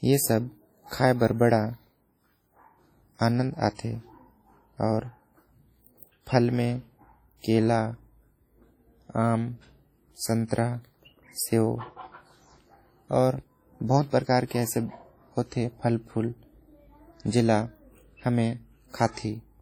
ये सब खाए बर बड़ा आनंद आते। और फल में केला आम संतरा सेव और बहुत प्रकार के होते। ऐसन फल फूल जिला हमन खाती।